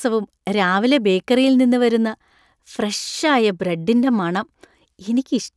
ദിവസവും രാവിലെ ബേക്കറിയിൽ നിന്ന് വരുന്ന ഫ്രഷ് ആയ ബ്രെഡിന്‍റെ മണം എനിക്കിഷ്ടമാണ്.